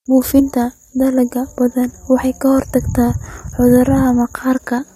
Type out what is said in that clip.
Buufinta dilaaga boodada waxay ka hortagtaa cudurrada maqaarka.